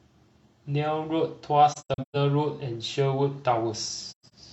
Neil Road Tuas Terminal Road and Sherwood Towers